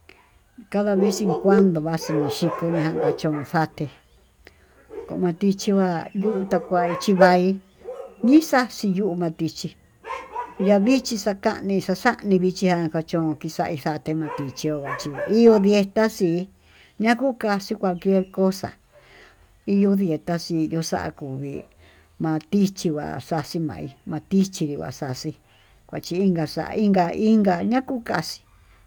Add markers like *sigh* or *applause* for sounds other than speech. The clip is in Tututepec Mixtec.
cada vez en cuanto vaxhi naxhiko ñana chí xhión xaté matixhi va'a ñuu *noise* takaxí vai'í nixaxhi yuu vatí chi yavichi xakaní *noise* xaxanivichi jan xhaxhó nuui kixai xate matichí chochi ihó nii yee taxii nakuu kaxi cual quier cosa iyuu vetaxii yukuu xakó uu vii matichí va'á xaxhima'í vichi vaxaxhí kuachinka xaí inka inká ña'a kuu kaxii.